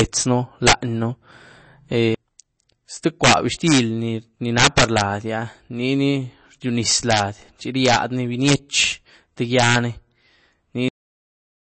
det´zën, lanýën zté cua bixthily ni na par lády ah, niní ryunis lády chi ríahdyní binyiéch té gyíaní rcaën